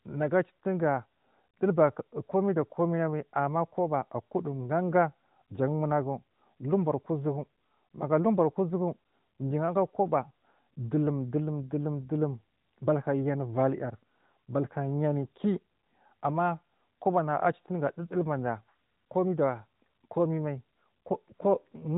nagu citiri ga dulba komai da komai namai amma koba akodowo ganga jan munagu lubur kuzugu maga alu buri ku zugu ciwo aga koba dulum dulum dulum batoka yan valyar batu ka yan kiyi amma kobana acitiri ga du dul bada komai da komai ko-ko ku